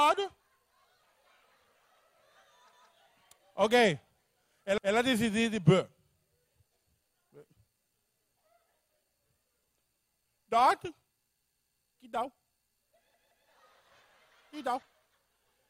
Nada. Ok. Ela decidiu de bê. Dort. Que dá. Que dá.